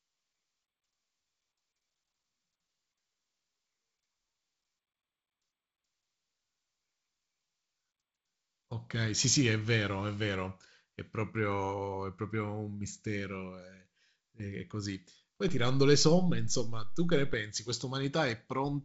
okay, sì, sì, è vero, è vero. È proprio è proprio un mistero, è è è così. Poi tirando le somme, insomma, tu che ne pensi? Questa umanità è